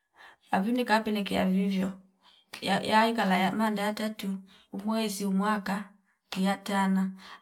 avini pakeleka vivyo ya- yanekala yana ndatatu umwezi umwaka miya tana